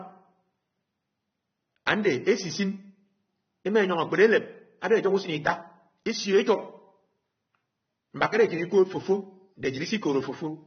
ande esisin emanyonga akpeke eleb ade anyoho Ilisenita esio ejod mbakara ekama ikood fofoo, ajid isi koodo fofoo